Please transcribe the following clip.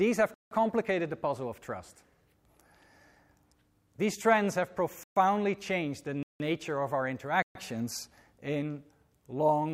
these have complicated the puzzle of trust. These trends have profoundly changed the nature of our interactions in long